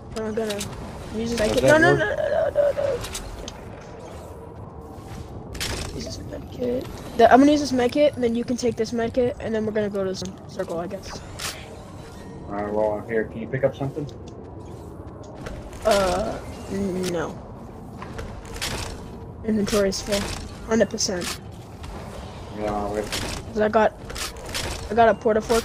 I'm gonna. You just make Does it. No, no, no, no, no, no, no. Use this medkit. I'm gonna use this medkit, and then you can take this medkit, and then we're gonna go to the storm circle, I guess. All right, while I'm here, can you pick up something? Uh, no. Inventory is full, hundred percent. Cause I got, I got a porta